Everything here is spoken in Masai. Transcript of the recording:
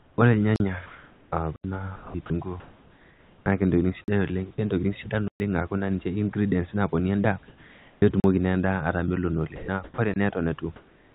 Ore ilnyanya o kitunguu naa kentokitin sidan oleng', ntokitin sidain oleng' naa ninche ingredients napiki endaa neitamelon oleng. Ore naa eton eitu